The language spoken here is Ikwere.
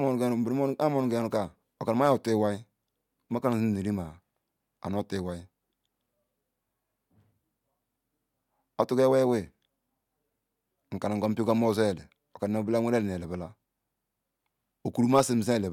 moruga iru ka oka nna ma yoor tu wai mekaru nzim nu rima anota lwai atugal lwai nkana pio gam ozu eli okanum nu bula weru eli nu eliba okwuru masim ze